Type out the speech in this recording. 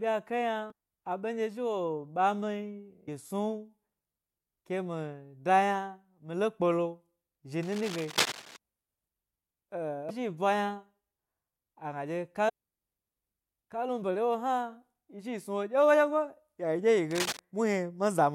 ɓyanke yna aɓe nɗye zhi wo ɓa mi ke mi snu ke mi da yna mi lo kpe lo zhi nini se, ɓe zhi yi bwa yna asua dye kalu kalu ɓere nɗye hna yi zhi yi snu wo dyego-dyego yayidye yi se muhni mi zamu